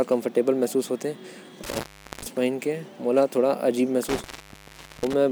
जाहूं तो मोके खुद